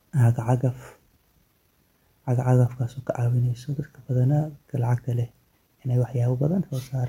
cagacagaf oo kacaweneysih dadka bathana Ina waxyabo bathan sosaran.